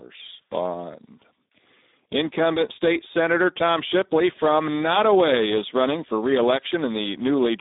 bond. Incumbent State Senator Tom Shipley from Nodaway is running for reelection in the newly